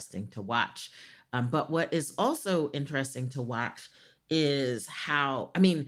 to watch. Um, but what is also interesting to watch is how, I mean,